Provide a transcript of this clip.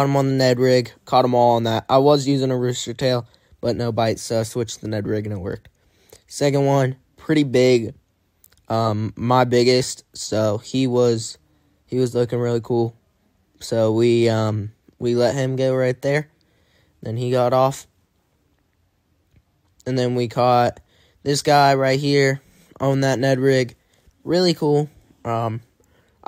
him on the Ned rig. Caught them all on that. I was using a rooster tail, but no bites, so I switched the Ned rig and it worked. Second one, pretty big. Um, my biggest. So he was, he was looking really cool. So we um we let him go right there then he got off. And then we caught this guy right here on that Ned rig. Really cool. Um, I